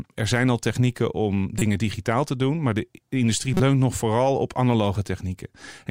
er zijn al technieken om dingen digitaal te doen, maar de industrie leunt nog vooral op analoge technieken. En